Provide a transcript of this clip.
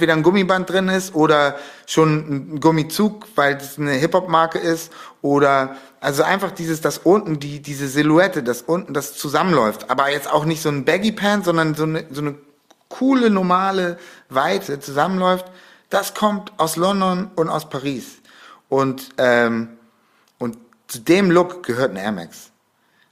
ein Gummiband drin ist oder schon ein Gummizug, weil es eine Hip Hop Marke ist oder also einfach dieses das unten die diese Silhouette, das unten das zusammenläuft, aber jetzt auch nicht so ein Baggy Pant, sondern so eine so eine coole normale Weite zusammenläuft. Das kommt aus London und aus Paris und ähm, und zu dem Look gehört ein Air Max.